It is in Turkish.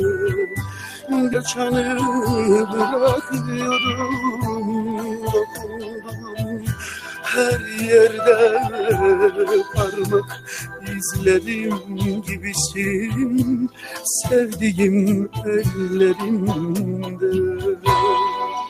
parçanı bırakıyorum Dokunduğum her yerde parmak izlerim gibisin Sevdiğim ellerimde